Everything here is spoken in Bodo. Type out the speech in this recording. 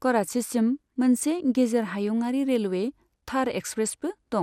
कराचिसिम मोनसे गेजेर हायुंआरि रेलवे, थर एक्सप्रेसबो दं।